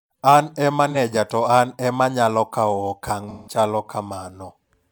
An e maneja to an ema nyalo kaw okang' machalo kamano.